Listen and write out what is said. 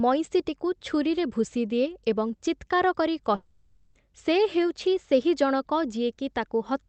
ମଇଁଷିଟିକୁ ଛୁରୀରେ ଭୁସିଦିଏ ଏବଂ ଚିତ୍କାର କରି ସେ ହେଉଛି ସେହିଜଣକ ଯିଏକି ତାକୁ ହତ୍ୟା